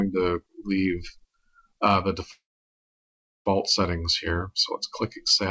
to leave uh, the default settings here. So let's click Accept